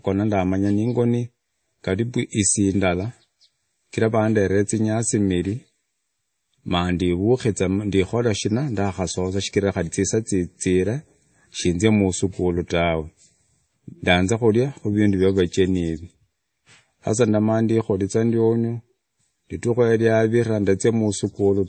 ndagona nimaya ningoni isaa indala shichira vanderee zinyasi miri, maandivukize mu ndikore shina, ndakusosa, kari zisaa zitziree shizia musukulu tawe, ndaanze kulia vindu vya vacheni ivi sasa ndamaa ndikoliza ndiono, ridiku yoro nyapita ndazia musumira